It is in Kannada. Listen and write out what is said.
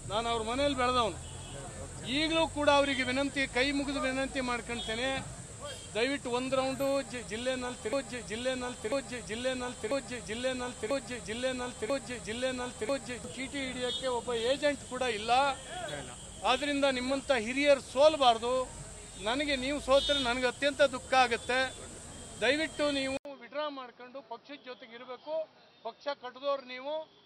ನಾನು ಅವ್ರ ಮನೇಲಿ ಬೆಳೆದವನು ಈಗಲೂ ಕೂಡ ಅವರಿಗೆ ವಿನಂತಿ ಕೈ ಮುಗಿದು ವಿನಂತಿ ಮಾಡ್ಕೊಳ್ತೇನೆ ದಯವಿಟ್ಟು ಒಂದು ರೌಂಡು ಜಿಲ್ಲೆನಲ್ಲಿ ನಿಮ್ಮ ಚೀಟಿ ಹಿಡಿಯೋಕ್ಕೆ ಒಬ್ಬ ಏಜೆಂಟ್ ಕೂಡ ಇಲ್ಲ ಆದ್ದರಿಂದ ನಿಮ್ಮಂಥ ಹಿರಿಯರು ಸೋಲಬಾರ್ದು ನನಗೆ ನೀವು ಸೋತರೆ ನನಗೆ ಅತ್ಯಂತ ದುಃಖ ಆಗುತ್ತೆ ದಯವಿಟ್ಟು ನೀವು ವಿಡ್ರಾ ಮಾಡ್ಕೊಂಡು ಪಕ್ಷದ ಜೊತೆಗೆ ಇರಬೇಕು ಪಕ್ಷ ಕಟ್ಟಿದವ್ರು ನೀವು